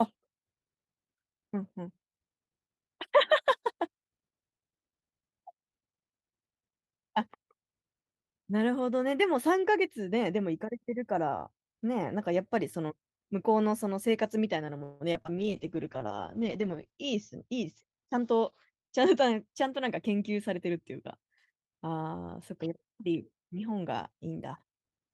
あ、うん、うん。あ、なるほどね。でも3ヶ月ね、でも行かれてるから、ね、なんかやっぱりその、向こうのその生活みたいなのもね、やっぱ見えてくるから、ね、でもいいっす、いいっす。ちゃんと、ちゃんと、ちゃんとなんか研究されてるっていうか、ああ、そっか、やっぱり日本がいいんだ。